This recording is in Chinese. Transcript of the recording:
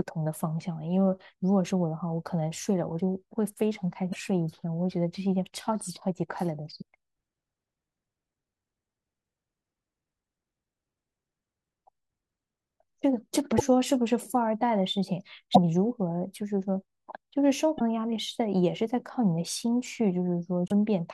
同的方向了。因为如果是我的话，我可能睡了，我就会非常开心睡一天，我会觉得这是一件超级超级快乐的事这个这不说是不是富二代的事情，是你如何，就是说，就是生活的压力是在，也是在靠你的心去，就是说分辨